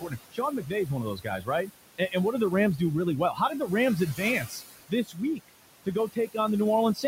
coordinator. Sean McVay is one of those guys, right? And, and what did the Rams do really well? How did the Rams advance this week? To go take on the New Orleans